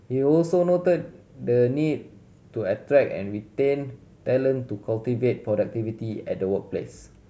he also noted the need to attract and retain talent to cultivate productivity at workplace